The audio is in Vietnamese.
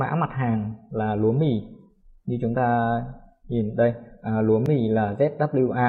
mã mặt hàng là lúa mì như chúng ta nhìn đây à, lúa mì là ZWA